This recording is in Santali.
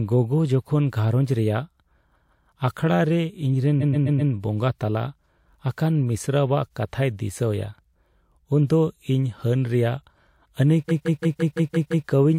ᱜᱚᱜᱚ ᱡᱚᱠᱷᱚᱱ ᱜᱷᱟᱨᱚᱸᱡᱽ ᱨᱮᱭᱟᱜ ᱟᱠᱷᱲᱟᱨᱮ ᱤᱧᱨᱮᱱ ᱵᱚᱸᱜᱟ ᱛᱟᱞᱟ ᱟᱠᱟᱱ ᱢᱤᱥᱨᱟᱣᱟᱜ ᱠᱟᱛᱷᱟᱭ ᱫᱤᱥᱟᱹᱭᱟ ᱩᱱᱫᱚ ᱤᱧ ᱦᱟᱹᱱ ᱨᱮᱭᱟᱜ ᱟᱹᱱᱟᱹᱭᱠᱟᱹᱣᱤᱧ